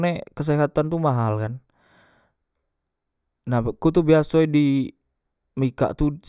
kesehatantu mahal kan nah bakku tu biasoe di mikak tu